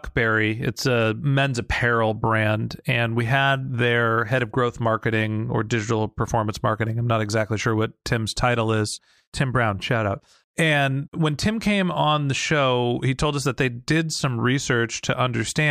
Huckberry. It's a men's apparel brand. And we had their head of growth marketing or digital performance marketing. I'm not exactly sure what Tim's title is. Tim Brown, shout out. And when Tim came on the show, he told us that they did some research to understand